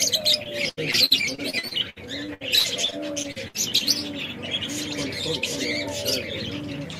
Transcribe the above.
muito